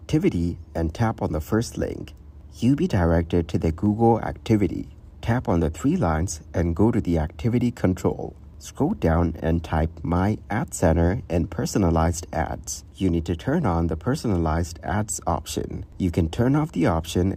Activity and tap on the first link. You'll be directed to the Google Activity. Tap on the three lines and go to the Activity Control. Scroll down and type My Ad Center and Personalized Ads. You need to turn on the Personalized Ads option. You can turn off the option